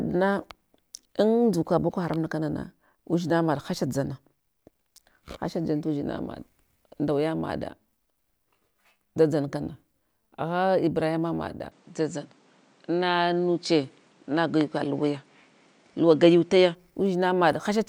yadna an ndzuka boko haram na kanana udzina maɗ hasha dzala, hasha dzal tudzina maɗ, ndawaya maɗa dzaldzal kana, agha ibrahima maɗa dzaldzal na nuche na gwayuka luwaya, luwa gwayutaya, udzina maɗ hasha